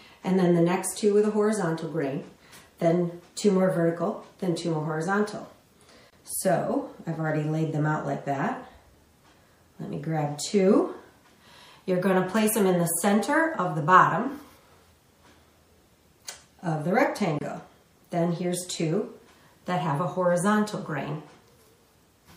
and then the next two with a horizontal grain, then two more vertical, then two more horizontal. So I've already laid them out like that. Let me grab two. You're gonna place them in the center of the bottom of the rectangle. Then here's two, that have a horizontal grain.